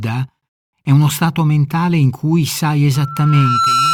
è uno stato mentale in cui sai esattamente in ogni